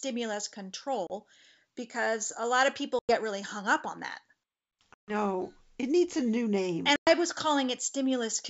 stimulus control because a lot of people get really hung up on that. know. It needs a new name. And I was calling it stimulus